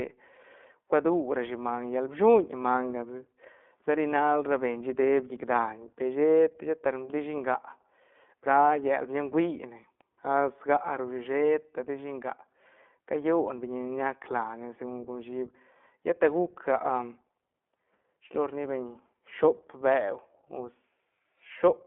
bcua du rashi manga yal bshuñ manga ne se ri nal ra beñ shi deeb llic daiñ per sheta- sheta ru tishi nga bra llel bion huine as rgaruchi sheta tishi nga callon biñini ñac lane segun con chiib lla ta guc shilo rni beñ soob beu o soob